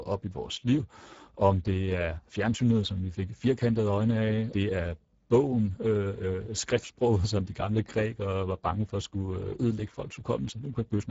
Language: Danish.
op i vores liv. Om det er fjernsynet, som vi fik firkantede øjne af, det er bogen, øh, øh, skriftsproget, som de gamle grækere var bange for skulle øh, ødelægge folks hukommelse. Nu kan man